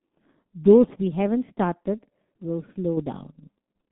those we haven't started we'll slow down